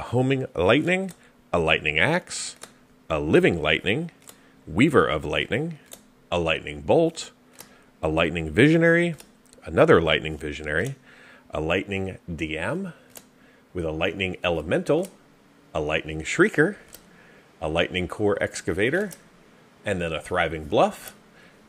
homing lightning, a lightning axe, a living lightning, weaver of lightning, a lightning bolt, a lightning visionary, another lightning visionary, a lightning Diadem with a lightning elemental, a lightning shrieker, a lightning core excavator, and then a thriving bluff.